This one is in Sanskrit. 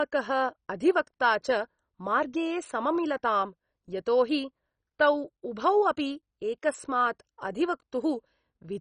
अधिवक्ता च मार्गे सममिलताम्, यतोहि तौ उभौ अपि एकस्मात् अधिवक्तुः